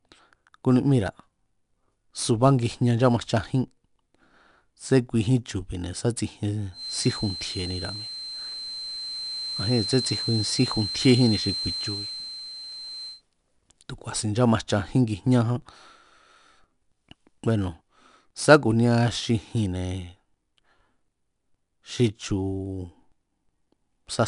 kúnímíra̱ suba ingijña nchámajchajín tsen kuijín chu̱bi̱ne̱ sá tsiejien síju ntji̱e̱nira̱ mi̱e̱ ajíi̱n tsén tsjien síju ntjíejínni xi kui chu̱bi̱ne̱ tu̱ ku̱a̱sin nchámajcha jin ngijñáján bueno sá ku̱nia xi ji̱nne̱, xi chu̱